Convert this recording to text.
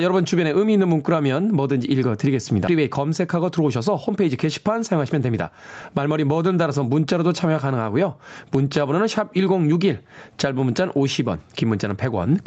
여러분 주변에 의미 있는 문구라면 뭐든지 읽어드리겠습니다. 프리웨이 검색하고 들어오셔서 홈페이지 게시판 사용하시면 됩니다. 말머리 뭐든 달아서 문자로도 참여 가능하고요. 문자 번호는 샵 1061, 짧은 문자는 50원, 긴 문자는 100원,